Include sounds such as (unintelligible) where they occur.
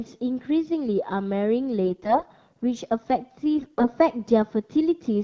increasingly are marrying later which (unintelligible) affect their fertilities